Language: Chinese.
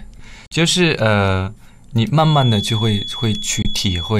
就是呃，你慢慢的就会会去体会